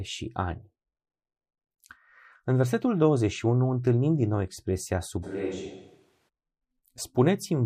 și ani. În versetul 21 întâlnim din nou expresia sub lege. Spuneți-mi